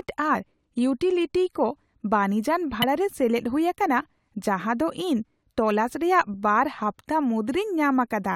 ᱟᱨ utility ᱠᱚ ᱵᱟᱹᱱᱤᱡᱟᱱ ᱵᱷᱟᱲᱟᱨᱮ ᱥᱮᱞᱮᱫ ᱦᱩᱭ ᱟᱠᱟᱱᱟ ᱡᱟᱸᱦᱟ ᱫᱚ ᱤᱧ ᱛᱳᱞᱟᱥ ᱨᱮᱭᱟᱜ ᱵᱟᱨ ᱦᱟᱯᱛᱟ ᱢᱩᱫᱽᱨᱮᱧ ᱧᱟᱢ ᱟᱠᱟᱫᱟ